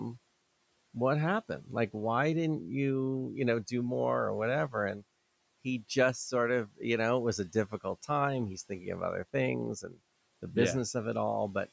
what happened? Like, why didn't you, you know, do more or whatever? And he just sort of, you know, it was a difficult time. He's thinking of other things and the business yeah. of it all, but